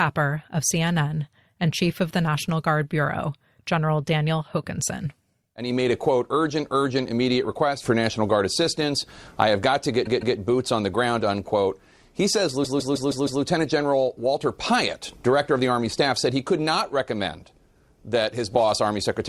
Tapper of CNN and Chief of the National Guard Bureau, General Daniel Hokanson. And he made a quote, urgent, urgent, immediate request for National Guard assistance. I have got to get boots on the ground, unquote. He says Lieutenant General Walter Piatt, director of the Army staff, said he could not recommend that his boss, Army Secretary